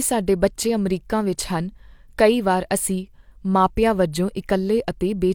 ਸਾਡੇ ਬੱਚੇ ਅਮਰੀਕਾ ਵਿੱਚ ਹਨ, ਕਈ ਵਾਰ ਅਸੀਂ ਮਾਪਿਆਂ ਵਜੋਂ ਇਕੱਲੇ ਅਤੇ